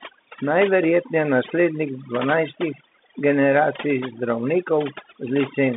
Najverjetneje naslednik dvanajstih generacij zdravnikov z licenco.